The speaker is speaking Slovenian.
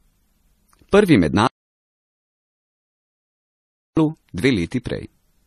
Prvi mednarodni dve leti prej.